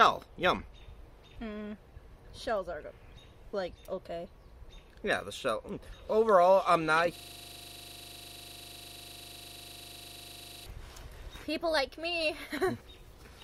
Shell. Yum. Mm. Shells are good. Like, okay. Yeah, the shell. Mm. Overall, I'm not a People like me.